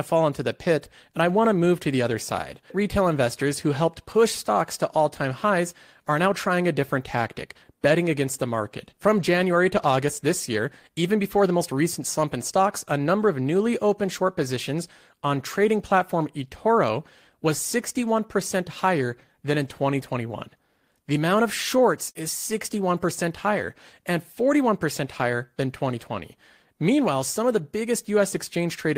fall into the pit, and I want to move to the other side. Retail investors who helped push stocks to all time highs are now trying a different tactic betting against the market. From January to August this year, even before the most recent slump in stocks, a number of newly opened short positions on trading platform eToro was 61% higher than in 2021. The amount of shorts is 61% higher and 41% higher than 2020. Meanwhile, some of the biggest US exchange traded